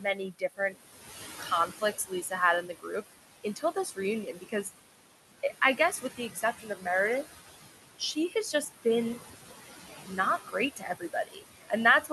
many different conflicts Lisa had in the group until this reunion because I guess, with the exception of Meredith, she has just been not great to everybody. And that's what we